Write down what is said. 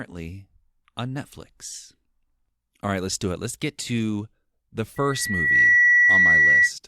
currently on Netflix. All right, let's do it. Let's get to the first movie on my list.